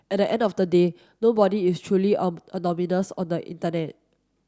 at the end of the day nobody is truly a anonymous on the internet